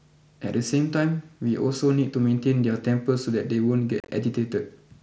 at the same time we also need to maintain their temper so that they won't get agitated